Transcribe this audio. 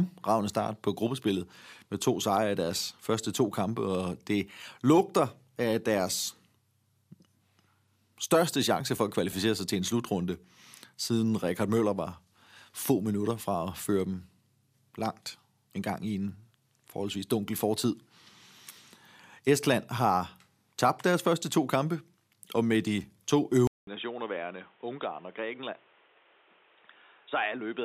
fremragende start på gruppespillet med to sejre i deres første to kampe, og det lugter af deres største chance for at kvalificere sig til en slutrunde, siden Richard Møller var få minutter fra at føre dem langt en gang i en forholdsvis dunkel fortid. Estland har tabt deres første to kampe, og med de to øvrige nationer værende, Ungarn og Grækenland, så er løbet